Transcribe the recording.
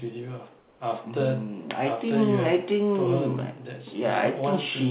with you after after you have told her that you don't want to